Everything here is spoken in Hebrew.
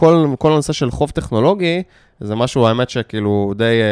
כל, כל הנושא של חוב טכנולוגי, זה משהו, האמת שכאילו די אה,